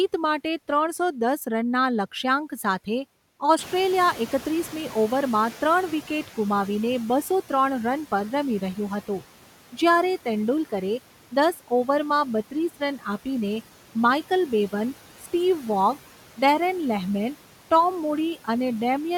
જીત માટે ત્રણસો દસ રનના લક્ષ્યાંક સાથે, ઑસ્ટ્રેલિયા એકત્રીસમી ઓવરમાં ત્રણ વિકેટ ગુમાવીને બસો ત્રણ રન પર રમી રહ્યું હતું જ્યારે તેંડુલકરે દસ ઓવરમાં બત્રીસ રન આપીને Michael Bevan, Steve Waugh, Darren Lehmann, Tom Moody અને ડેમિયન